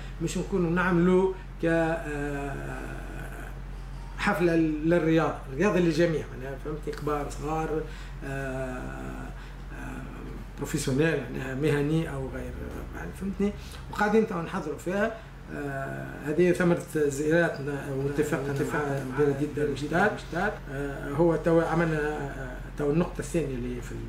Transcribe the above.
باش نكونوا نعملوا ك آه، حفلة للرياضة، الرياضة للجميع أنا فهمت كبار صغار بروفيسيونيل آه، مهني أو غير فهمتني وقاعدين تو نحضروا فيها آه، هذه ثمرة زياراتنا واتفاقنا مع بلدية آه، دارمشتات هو تو عملنا آه، تو النقطة الثانية اللي في